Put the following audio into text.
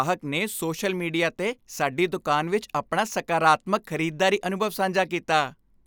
ਗ੍ਰਾਹਕ ਨੇ social media 'ਤੇ ਸਾਡੀ ਦੁਕਾਨ ਵਿੱਚ ਆਪਣਾ ਸਕਾਰਾਤਮਕ ਖ਼ਰੀਦਦਾਰੀ ਅਨੁਭਵ ਸਾਂਝਾ ਕੀਤਾ।